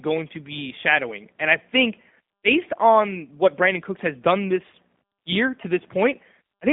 going to be shadowing. And I think based on what Brandin Cooks has done this year to this point, I think